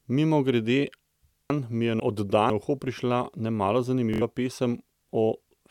Mimogrede, ondan mi je na uho prišla nemalo zanimiva pesem o